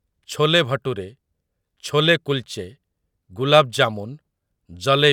chole bhature, chole kulche, gulab jamun, jalebi